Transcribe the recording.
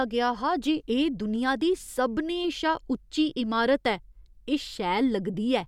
गेआ हा जे एह् दुनिया दी सभनें शा उच्ची इमारत ऐ। एह् शैल लगदी ऐ!